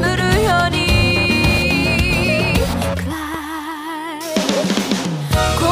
る